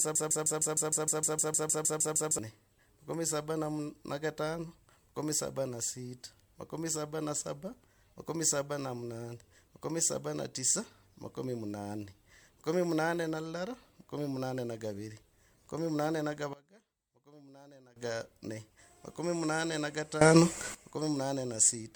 kanne, makumi saba na katano, makumi saba na sita, makumi saba na saba, makumi saba na munane, makumi saba na tisa, makumi munane, makumi munane na lilala, makumi munane na gaviri, makumi munane na gavana, makumi munane na ganne, makumi munane na katano, makumi na munane na sita,